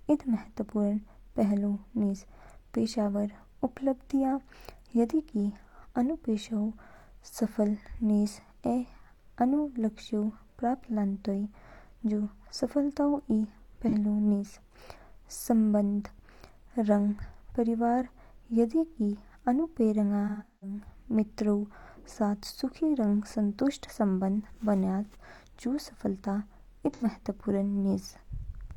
इद महत्वपूर्ण पहलू निज। पेशेवर उपलब्धियाँ यदि कि आनु पेशाऊ सफल निज ऐ आनु लक्ष्योंऊ प्राप्त लानतोइ, जू सफलताऊ इ पहलू निज। संबंध रंग परिवार यदि कि आनु परिवारऊ रंग मित्रोंऊ साथ सुखी रंग संतुष्ट संबंध बन्याच, जू सफलता इद महत्वपूर्ण निज।